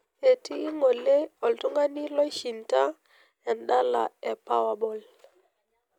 etii ngole oltungani loishinda endala epowerball